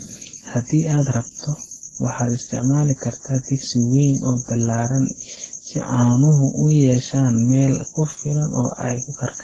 Haddii aad rabto, waxaad isticmaali kartaa digsi weyn oo ballaadhan si caanuhu u yeeshaan meel ku filan oo ay ku